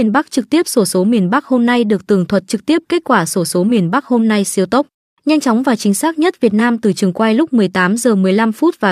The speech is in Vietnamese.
Bắc trực tiếp sổ số miền Bắc hôm nay được tường thuật trực tiếp kết quả sổ số miền Bắc hôm nay siêu tốc, nhanh chóng và chính xác nhất Việt Nam từ trường quay lúc 18 giờ 15 phút và